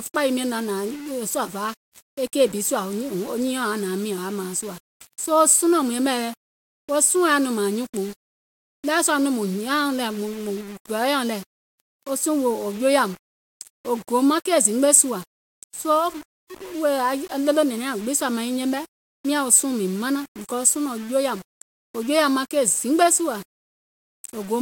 kpȧyi miɔ̀ŋ naŋ jòèyè keì bi sùȧ, wɔŋ nyiiɔ̀ŋ yȧauŋ nȧaŋ mìȧŋ wò yaȧ nȧaŋ mȧaŋ sùȧ, soo sunɔ̀ɔŋ mùŋ yɛmɛ̀ yɛi, wo suùŋ yaȧ nɔŋ mȧȧŋ nyuùnkpùuŋ, ɗeweɛ̀ sua nɔŋ mùŋ gɔɔyɛ̀uŋ yɛi nɔŋ wò joeyȧùm, wò gòùm maŋ keì zimgbe sùȧ, maŋ ɗolònɛ̀ŋ maŋ gbiŋ sùȧ maŋ yɛmɛ̀, miȧŋ wo suùŋ mìŋ manaŋ, wo sunɔ̀ɔŋ joeyȧùm, wò joeyȧùm maŋ keì zimgbe sùȧ, wò gòùm